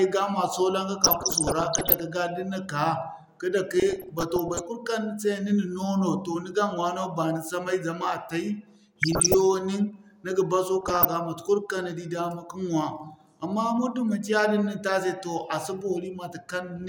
ga ma soolam ka'ka kuso ra ka dake ga din na ka batoh, baikulu kaŋ se ni na no'no toh ni ga ɲwaa no baani samay zama a tay, hina yaŋo nin. Ni ga baso ka a ga matekul kaŋ ni di daama ka ŋwaa, amma muddum manci yaadin no ni te a se toh a si boori matekaŋ